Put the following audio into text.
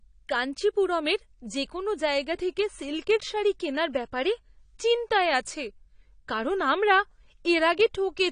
কাঞ্চিপুরমের যে কোনও জায়গা থেকে সিল্কের শাড়ি কেনার ব্যাপারে চিন্তায় আছে, কারণ আমরা এর আগে ঠকেছি।